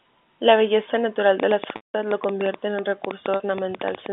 La belleza natural de las frutas lo convierten en recurso ornamental